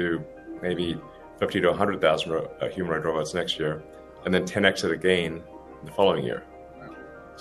do maybe 50 to 100,000 ro uh, humanoid robots next year, and then 10x it again the following year.